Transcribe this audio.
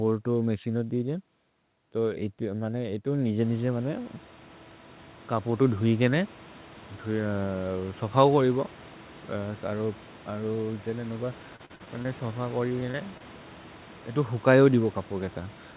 तो मछिने होइ दिद्दे, एतो निज निज मने कपुर् तो धुइ केने सोफओ करिबो। अरु जेन अनुक सोफओ करिबो केने एतो हुकयो दिबो कपुर् केत।